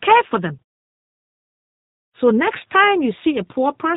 care for them. So, next time you see a poor person,